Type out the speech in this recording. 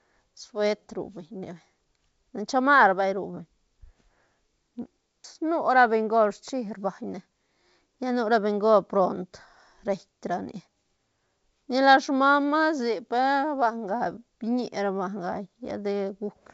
suetr ru beñ ne len chamar vay ru beñ pues nu ra bengol schi bañ ne lla nu ra bengol pront reit ra nic ni la smama sic pe banga biñi ra banga de juc